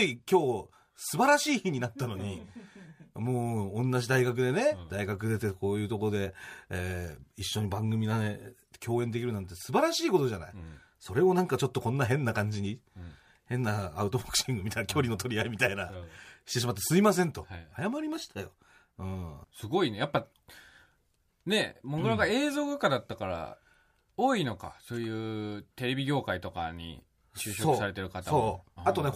い今日、素晴らしい日になったのに、もう同じ大学でね、大学出てこういうとこで、えー、一緒に番組なね、共演できるなんて素晴らしいことじゃない。それをなんかちょっとこんな変な感じに、変なアウトボクシングみたいな距離の取り合いみたいな、してしまってすいませんと。謝りましたよ。うん。すごいね。やっぱ、ね、もぐらが映像画家だったから、多いのか。そういうテレビ業界とかに就職されてる方そうあとね